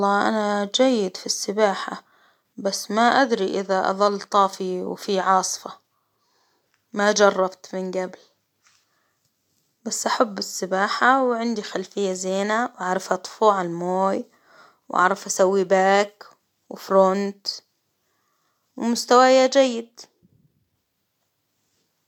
والله أنا جيد في السباحة، بس ما أدري إذا أظل طافي وفي عاصفة، ما جربت من قبل، بس أحب السباحة، وعندي خلفية زينة، وأعرف أطفو على الموي، وأعرف اسوي باك وفرونت ومستوايا جيد.